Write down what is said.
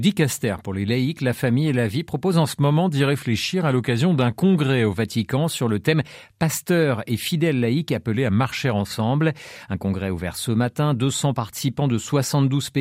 dicaster pour les laïcs, la famille et la vie propose en ce moment d'y réfléchir à l'occasion d'un congrès au Vatican sur le thème Pasteur et fidèles laïcs appelés à marcher ensemble. Un congrès ouvert ce matin, 200 participants de 72